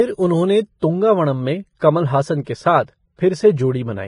फिर उन्होंने तूंगा वणम में कमल हासन के साथ फिर से जोड़ी बनाई।